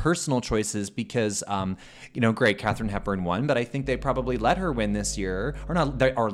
personal choices because um, you know great Katharine Hepburn won but I think they probably let her win this year or not they or